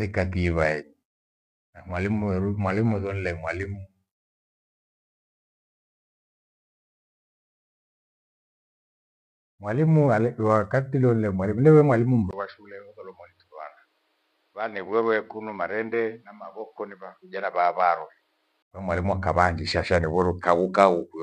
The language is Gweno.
ethikatiwa enyu na mwalimu roeru mwalimu nothoule mwalimu. Mwalimu alekiwa wakati liore ni mwalimu ndio wele mwarimu mro wa shule ho Solomoni Tuvana. Vane gweriwe kunu marende na mavoko ni vafijana vavarwe ka mwalimu akavaa anjishasha ni vuruka uka ukwiyo